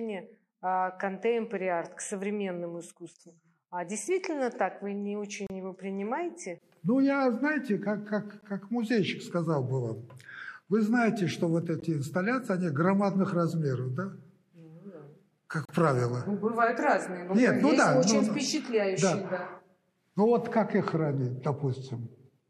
а, к contemporary арт, к современному искусству. А действительно так? Вы не очень его принимаете? Ну, я, знаете, как, как, как музейщик сказал бы вам, вы знаете, что вот эти инсталляции, они громадных размеров, да? Как правило. Ну, бывают разные, но Нет, ну, да, ну очень ну, впечатляющие, да. да. Ну вот как их хранить, допустим?